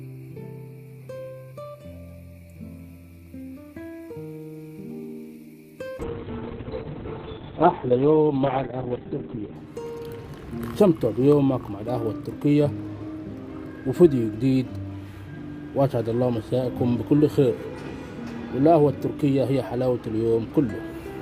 أحلى يوم مع القهوة التركية استمتع بيومك مع القهوة التركية وفيديو جديد وأسعد الله مساءكم بكل خير والقهوة التركية هي حلاوة اليوم كله